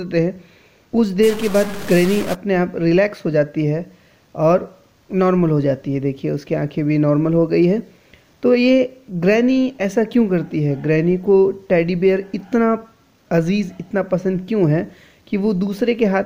देते हैं उस देर के बाद ग्रैनी अपने आप रिलैक्स हो जाती है और नॉर्मल हो जाती है देखिए उसकी आंखें भी नॉर्मल हो गई है तो ये ग्रैनी ऐसा क्यों करती है ग्रैनी को टैडी बेयर इतना अजीज़ इतना पसंद क्यों है कि वो दूसरे के हाथ